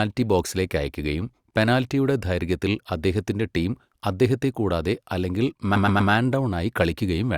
penalty ബോക്സിലേക്ക് അയയ്ക്കുകയും പെനാൽറ്റിയുടെ ദൈർഘ്യത്തിൽ അദ്ദേഹത്തിന്റെ ടീം അദ്ദേഹത്തെ കൂടാതെ അല്ലെങ്കിൽ മാൻ ഡൗൺ ആയി കളിക്കുകയും